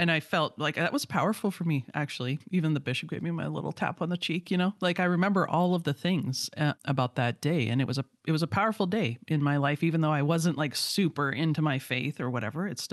and i felt like that was powerful for me actually even the bishop gave me my little tap on the cheek you know like i remember all of the things uh, about that day and it was a it was a powerful day in my life even though i wasn't like super into my faith or whatever it still